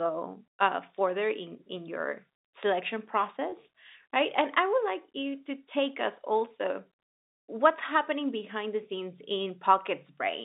go uh, further in in your selection process, right? And I would like you to take us also what's happening behind the scenes in Pocket's brain